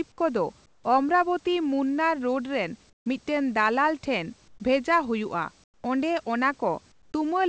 ᱠᱚᱫᱚ ᱚᱢᱨᱟᱵᱚᱛᱤᱼᱢᱩᱱᱱᱟᱨ ᱨᱳᱰ ᱨᱮᱱ ᱢᱤᱫᱴᱟᱝ ᱫᱟᱞᱟᱞ ᱴᱷᱮᱱ ᱵᱷᱮᱡᱟ ᱦᱩᱭᱩᱜᱼᱟ ᱚᱸᱰᱮ ᱚᱱᱟ ᱠᱚ ᱛᱩᱢᱟᱹᱞ